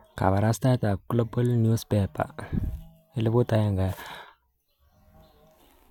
Kabarastaet ab Global Newspaper 1200 12/03/2018